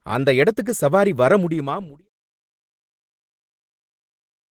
அந்த இடத்துக்கு சவாரி வர முடியுமா முடியாதான்னு சொல்றது என் இஷ்டம். அதைக் கேக்கிறதுக்கு